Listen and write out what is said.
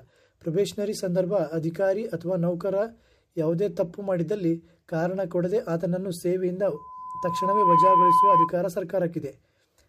probationary ಸಂದರ್ಭ ಅಧಿಕಾರಿ ಅಥವಾ ನೌಕರ ಯಾವುದೇ ತಪ್ಪು ಮಾಡಿದಲ್ಲಿ ಕಾರಣ ಕೊಡದೆ ಆತನನ್ನು ಸೇವೆಯಿಂದ ತಕ್ಷಣವೇ ವಜಾಗೊಳಿಸುವ ಅಧಿಕಾರ ಸರ್ಕಾರಕ್ಕಿದೆ